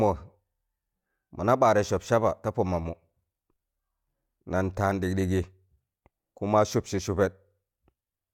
mọna ɓaɗẹ sọp saba ta pọ mamụ nan taan ɗigɗịgị kuma sụpsị sụubẹẹt